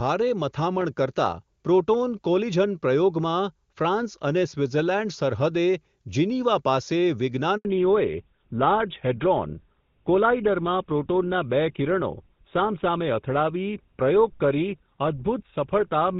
ભારે મથામણ કરતા, પ્રોટોન કોલિઝન પ્રયોગમાં, ફ્રાન્સ અને સ્વીત્ઝર્લેન્ડ સરહદે, જીનિવા પાસે વિજ્ઞાનનીઓએ, લાર્જ હેડ્રોન, કોલાઈડરમાં પ્રોટોનના બે કિરણો, સામસામે અથડાવી, પ્રયોગ કરી, અદભૂત સફળતા,